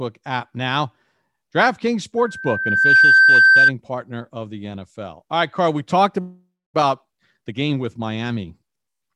app now. DraftKings Sportsbook, an official sports betting partner of the NFL. All right, Carl, we talked about the game with Miami